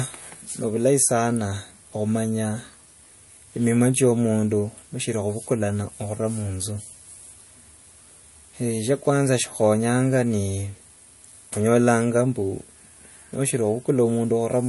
no- bhulai sana khumanya emima cho mundu nimshiri khubukulana nomra munju shya kwanza shikhonyanga ni onyolanga mbu noshiri khubukula mundu khura